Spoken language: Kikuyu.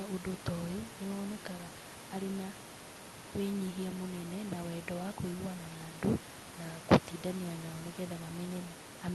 ũndũ ta ũyũ, nĩ wonekaga arĩ na wĩnyihia mũnene, na wendo wa kũiguana na andũ na gũtindania nao nĩgetha mamenye